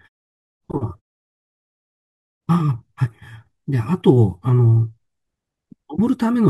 まあ、あ、はい。で、あと、あの、登るための